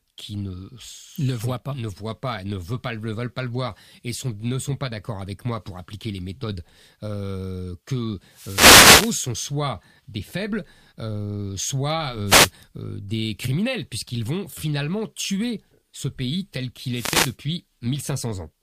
qui ne ne voient pas, ne voit pas, ne veulent pas, ne veulent pas le voir et sont, ne sont pas d'accord avec moi pour appliquer les méthodes euh, que euh, je propose sont soit des faibles, euh, soit des criminels, puisqu'ils vont finalement tuer ce pays tel qu'il était depuis 1500 ans.